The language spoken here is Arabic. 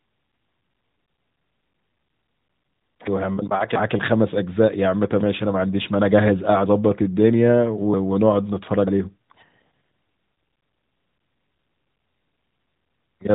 حلو هعمل معاك معاك الخمس اجزاء يا عم طب ماشي انا ما عنديش مانع اجهز قاعده واظبط الدنيا و... ونقعد نتفرج عليهم يا